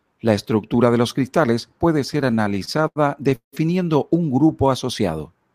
La estructura de los cristales puede ser analizada definiendo un grupo asociado.